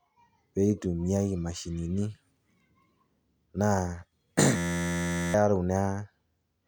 peitumiai imashinini naa kearu naa